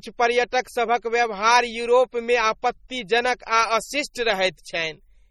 किछु पर्यटकसभक व्यवहार यूरोपमे आपत्तिजनक आ अशिष्ट रहैत छनि।